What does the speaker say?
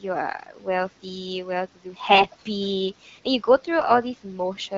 you are wealthy well to do happy and you go through all this motion